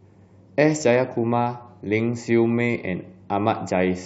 S Jayakumar Ling Siew May and Ahmad Jais